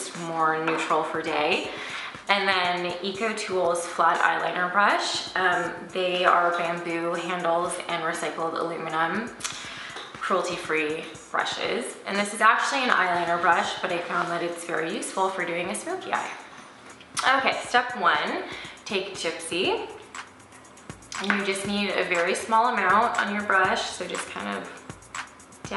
more neutral for day. And then EcoTools Flat Eyeliner Brush. Um, they are bamboo handles and recycled aluminum cruelty-free brushes. And this is actually an eyeliner brush, but I found that it's very useful for doing a smoky eye. Okay, step one, take Gypsy. And you just need a very small amount on your brush, so just kind of